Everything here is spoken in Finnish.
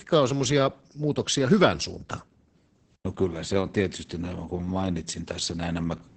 on semmoisia muutoksia hyvän suuntaan? No kyllä, se on tietysti, kun mainitsin tässä näin nämä